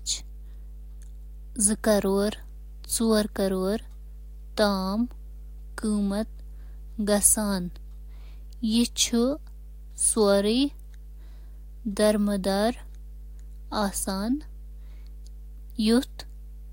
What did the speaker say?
طور مکانَن ہُنٛد قۭمَت آسان؟